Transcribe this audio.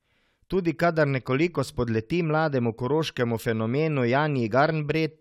Tudi kadar nekoliko spodleti mlademu koroškemu fenomenu Janji Garnbret,